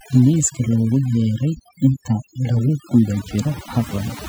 liiska loogu yeeray inta lagu guda jiro xafladda